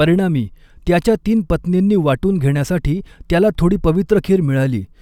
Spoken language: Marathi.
परिणामी, त्याच्या तीन पत्नींनी वाटून घेण्यासाठी त्याला थोडी पवित्र खीर मिळाली